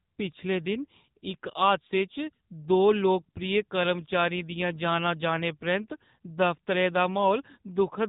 पिछले दिन इक हादसे च दो लोकप्रिय कर्मचारियें दियां जानां जाने परैंत्त दफतरै दा म्हौल दुखद